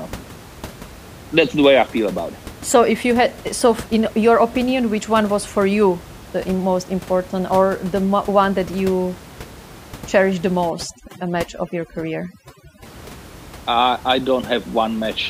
that's the way I feel about it. So, if you had, so in your opinion, which one was for you the most important, or the one that you cherish the most, a match of your career? I, I don't have one match